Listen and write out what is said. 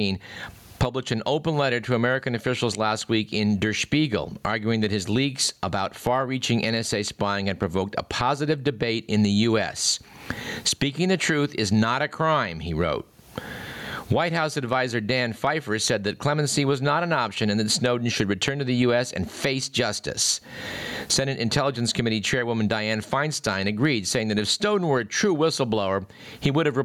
published an open letter to American officials last week in Der Spiegel, arguing that his leaks about far reaching NSA spying had provoked a positive debate in the U.S. Speaking the truth is not a crime, he wrote. White House advisor Dan Pfeiffer said that clemency was not an option and that Snowden should return to the U.S. and face justice. Senate Intelligence Committee Chairwoman Dianne Feinstein agreed, saying that if Snowden were a true whistleblower, he would have